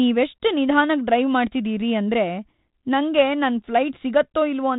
ನೀವೆಷ್ಟ್ ನಿಧಾನಕ್ ಡ್ರೈವ್‌ ಮಾಡ್ತಿದೀರಿ ಅಂದ್ರೆ ನಂಗೆ ನನ್‌ ಫ್ಲೈಟ್‌ ಸಿಗುತ್ತೋ ಇಲ್ವೋ